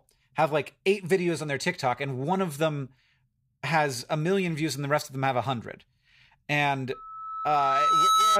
have like eight videos on their TikTok and one of them has a million views and the rest of them have a hundred. And uh, whereas